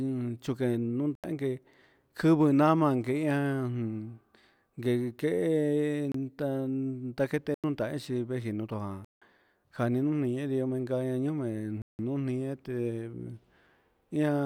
chuken ndun tainke kubuu naman naki ihá un nguekee tan takenu naxhi naken nun ndua jani nrimerio menka ñaniumen nuuñete